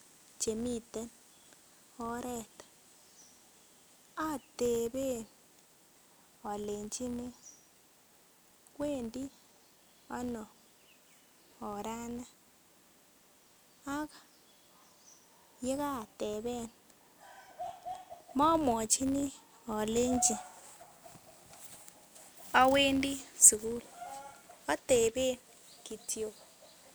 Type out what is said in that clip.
chemiten oret oteben olenchini wendi ano orani ak yekaateben momwochini alenchi awendi sugul ateben kityoki